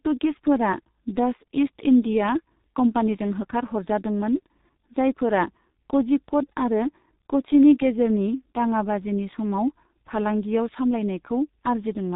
पर्तुगिसफोरा Dutch East India कम्पानिजों होखार हरजादोंमोन, जायफोरा क'झिक'ड आरो क'च्चिनि गेजेरनि दाङाबाजिनि समाव फालांगियाव सामलायनायखौ आरजिदोंमोन।